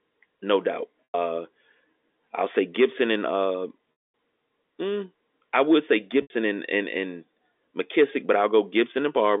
no doubt. Uh, I'll say Gibson and uh, mm, I would say Gibson and and and McKissick, but I'll go Gibson and Barber